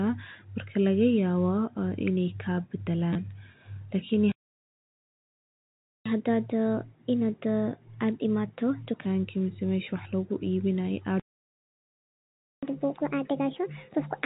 marka laga yaaba inaay kaa badalaan, lakin hadaad buuqdo ruux ku